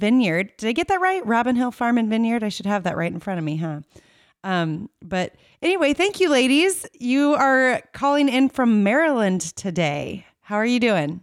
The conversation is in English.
Vineyard. Did I get that right? Robin Hill Farm and Vineyard. I should have that right in front of me, huh? Um, but anyway, thank you, ladies. You are calling in from Maryland today. How are you doing?